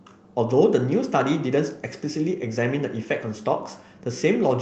although the new study didn't explicitly examine the effect on stocks the same logic